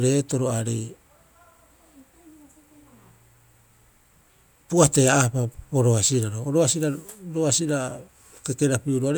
reetoroiaare pu'atea'aapa bo roairaro. Roasira kekerapiuroarei